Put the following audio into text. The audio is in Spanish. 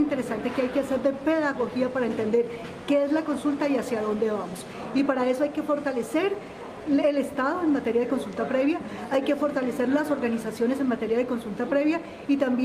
interesante que hay que hacer de pedagogía para entender qué es la consulta y hacia dónde vamos. Y para eso hay que fortalecer el Estado en materia de consulta previa, hay que fortalecer las organizaciones en materia de consulta previa y también